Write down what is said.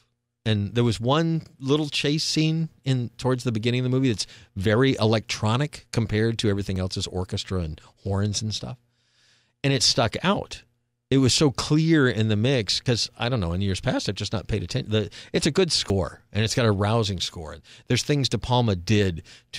And there was one little chase scene in towards the beginning of the movie that's very electronic compared to everything else is orchestra and horns and stuff. And it stuck out it was so clear in the mix because I don't know in years past I've just not paid attention. The, it's a good score and it's got a rousing score. There's things De Palma did